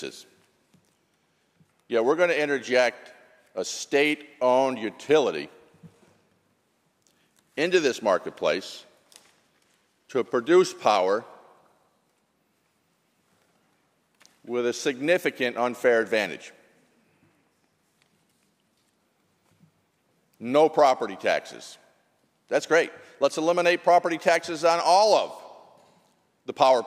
Yeah, we're going to interject a state-owned utility into this marketplace to produce power with a significant unfair advantage. No property taxes. That's great. Let's eliminate property taxes on all of the power